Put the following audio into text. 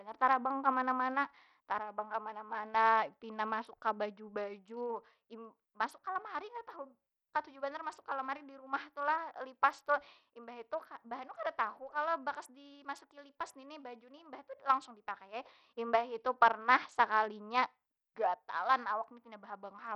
banar tarabang kamana- mana. Tarabang kamana- mana, pina masuk ka baju- baju. masuk ka lamari, kada tahu ketuju banar masuk ka lamari di rumah tu lah, lipas tu. Imbah itu bah anu kada tahu kalo bakas dimasuki lipas ni- ni baju nih. Imbah itu langsung dipakai ai. Imbah itu pernah sakalinya gatalan awak ni, pina bahabang-